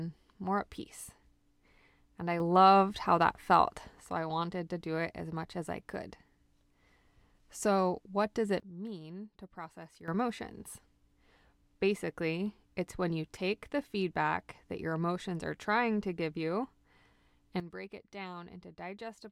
more at peace. And I loved how that felt, so I wanted to do it as much as I could. So, what does it mean to process your emotions? Basically, it's when you take the feedback that your emotions are trying to give you and break it down into digestible